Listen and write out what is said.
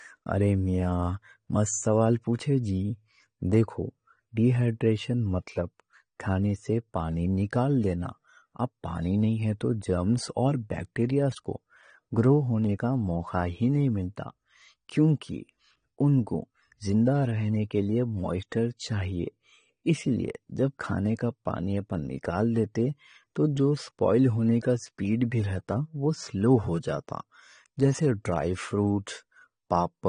ارے میاں مست سوال پوچھے جی، دیکھو ڈی ہائڈریشن مطلب کھانے سے پانی نکال لینا۔ اب پانی نہیں ہے تو جرمز اور بیکٹیریا کو گرو ہونے کا موقع ہی نہیں ملتا۔ کیونکہ ان کو زندہ رہنے کے لیے موئیسچر چاہیے۔ اس لیے جب کھانے کا پانی اپن نکال لیتے تو سپوائل ہونے کی سپیڈ بھی سلو ہو جاتی۔ جیسے ڈرائی فروٹ، پاپڑ،